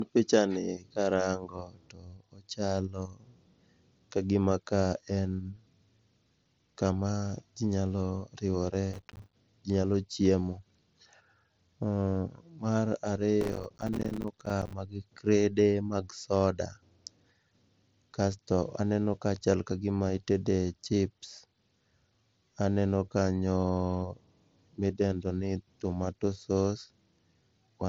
pichani, karango to ochalo ka gima ka en kama ji nyalo riwore to nyalo chiemo, mar ariyo, aneno ka magi crede mag soda, kasto aneno ka chal ka gima itede chips, aneno kanyo midendo ni [cs[tomato sauce,